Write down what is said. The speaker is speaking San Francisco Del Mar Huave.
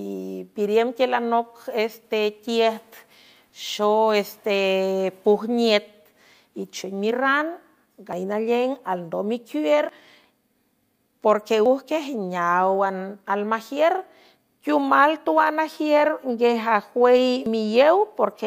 sipiriüm tuieülanoc este tied xow este pujniet ichueng mirran nganüy nalieng alndom micuier porque ujque neáwan almajiür quiumal tuan ajiür nguejajwüy miíew porque